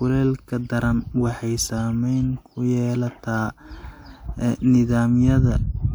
kuleylka daran waxay saameyn ku yeelataa nidaamyada